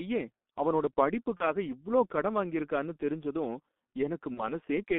பையன் அவனோட படிப்புக்காக இவ்ளோ கடன் வாங்கிருக்கான்னு தெரிஞ்சதும் எனக்கு மனசே